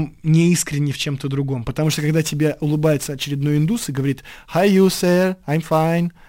не искренне в чем-то другом. Потому что, когда тебе улыбается очередной индус и говорит «Hi, you, sir, I'm fine»,